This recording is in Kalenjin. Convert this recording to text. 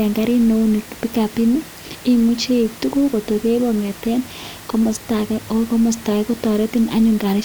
INGIALDEE